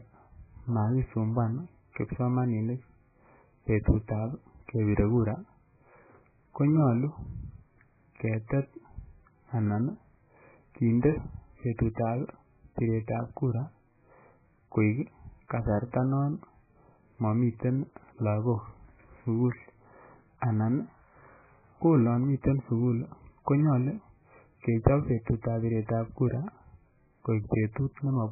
makisumbuan kipsomaninik petut ap kepire kura konyalu ketet anan kinde petut ap piret ap kura koek kasarta nan mamitei lagok sukul anan ko olan miten sukul konyalu kechop petut ap piret ap kura koek petut notok ne ma